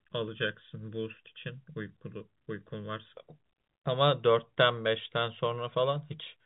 alacaksın boost için uykulu uykun varsa. Ama dörtten beşten sonra falan hiç.